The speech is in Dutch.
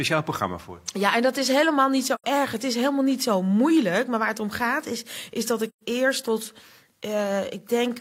speciaal programma voor. Ja, en dat is helemaal niet zo erg. Het is helemaal niet zo moeilijk. Maar waar het om gaat is, is dat ik eerst tot, eh, ik denk,